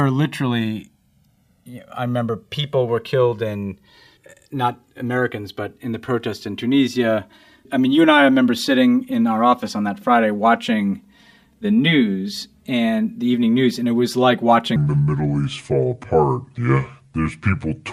are literally, I remember people were killed in, not Americans, but in the protest in Tunisia. I mean, you and I remember sitting in our office on that Friday watching the news and the evening news, and it was like watching the Middle East fall apart. Yeah, there's people